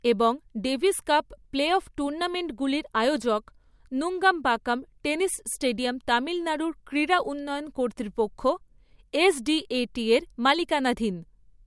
এবং Davis Cup play off টুর্নামেণ্টগুলির আয়োজক নুঙ্গমবক্কম টেনিস স্টেডিয়াম তামিলনাড়ুর ক্রীড়া উন্নয়ন কর্তৃপক্ষ এসডিএটি এর মালিকানাধীন।